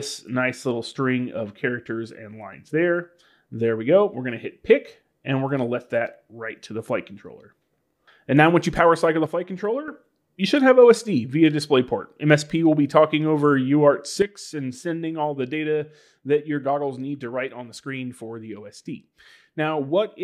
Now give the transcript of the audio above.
nice little string of characters and lines there. There we go. We're going to hit pick, and we're going to let that write to the flight controller. And now once you power cycle the flight controller, you should have OSD via DisplayPort. MSP will be talking over UART 6 and sending all the data that your goggles need to write on the screen for the OSD. Now, what